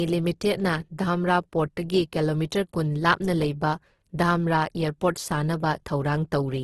ꯂꯤꯃꯤꯇꯦꯠꯅ ꯙꯥꯝꯔꯥ ꯄꯣꯔ꯭ꯠꯇꯒꯤ ꯀꯤꯂꯣꯃꯤꯇꯔ ꯀꯨꯟ ꯂꯥꯞꯅ ꯂꯩꯕ ꯙꯥꯝꯔꯥ ꯑꯦꯌꯔꯄꯣꯔ꯭ꯠ ꯁꯥꯅꯕ ꯊꯧꯔꯥꯡ ꯇꯧꯔꯤ꯫